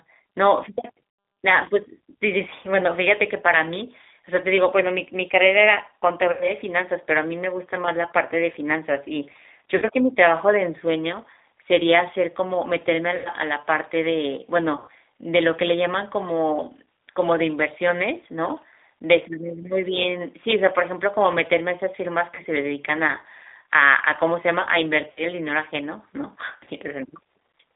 No, Nah, pues sí, sí, sí. Bueno, fíjate que para mí, o sea, te digo, bueno, mi, mi carrera era contabilidad y finanzas, pero a mí me gusta más la parte de finanzas y yo creo que mi trabajo de ensueño sería hacer como meterme a a la parte de, bueno, de lo que le llaman como, como de inversiones, ¿no? De saber muy bien, sí, o sea, por ejemplo, como meterme a esas firmas que se dedican a, a, a ¿cómo se llama? A invertir el dinero ajeno, ¿no?